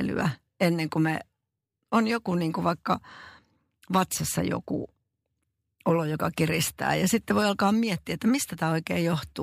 ennen kuin me on joku niin kuin vaikka vatsassa joku olo, joka kiristää. Ja sitten voi alkaa miettiä, että mistä tämä oikein johtuu,